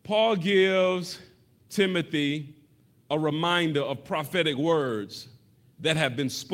Paul gives Timothy a reminder of prophetic words that have been